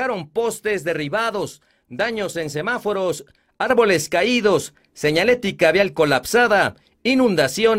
dejaron postes derribados, daños en semáforos, árboles caídos, señalética vial colapsada, inundaciones